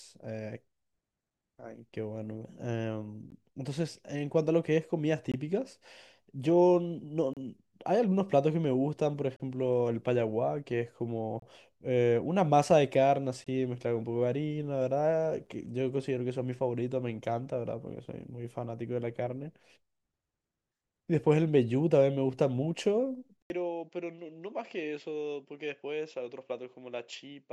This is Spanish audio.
eh, Ay, qué bueno. Em, entonces, en cuanto a lo que es comidas típicas, yo no... Hay algunos platos que me gustan, por ejemplo, el payaguá, que es como eh, una masa de carne así mezclada con un poco de harina, ¿verdad? Que yo considero que eso es mi favorito, me encanta, ¿verdad? Porque soy muy fanático de la carne. Y después el mbejú también me gusta mucho, pero, pero no, no más que eso, porque después hay otros platos como la chipa